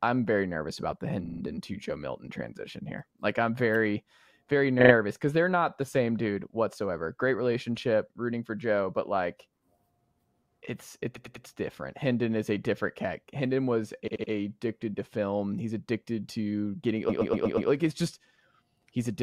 I'm very nervous about the Hendon to Joe Milton transition here. Like I'm very very nervous cuz they're not the same dude whatsoever. Great relationship, rooting for Joe, but like it's it's different. Hendon is a different cat. Hendon was addicted to film. He's addicted to getting like it's just he's a